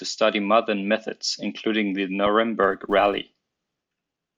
study modern methods, including the Nuremberg Rally.